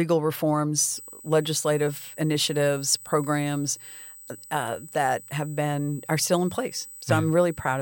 reforms, legislative initiatives, programs uh, that have been are still in place. So mm-hmm. I'm really proud